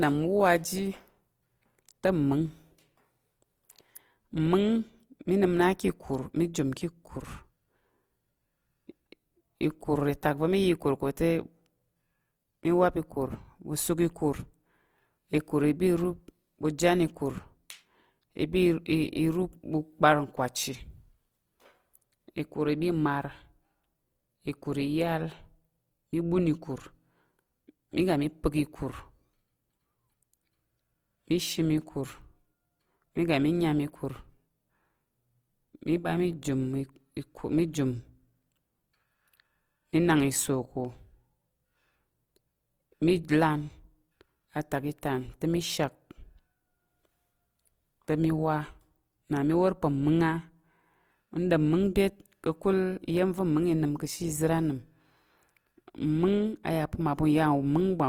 ɗom wuwa ji te mmung. Mmung, mi nəm na ka̱ ìkur, mi jum ka̱ ìkur. Ikur, atak va̱ mi ya ìkur ka̱ te, mi wap ikur, ɓu suk ikur, ìkur i ɓa i rup, ɓu jan ìkur, i ɓa rup, ɓu gbar nkwachi ìkur i ɓa i mar, ikur iyal, mi ɓun ikur, mi ga mi pə́k ìkur, mi pək ikur, mi shem ikur, mi ga mi nyam ikur, mi ɓa mi jum mi nak iso ko, mi lan, atak i tan te mi shak te mi wa. Na mi i wor pa̱ mmung á n ɗom mmung byet ka̱kul iya̱m va̱ mmung i əm ka̱ she izər anəm. Mmung mmaɓu